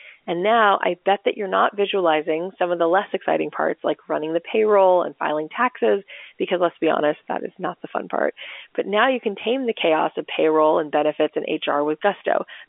And now I bet that you're not visualizing some of the less exciting parts like running the payroll and filing taxes, because let's be honest, that is not the fun part. But now you can tame the chaos of payroll and benefits and HR with Gusto.